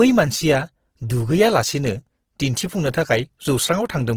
बै मानसिया दुगैया लासेनो दिन्थिफुंनो थाखाय जौस्राङाव थादोंमोन।